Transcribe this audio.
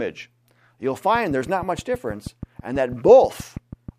image. You'll find there's not much difference, and that both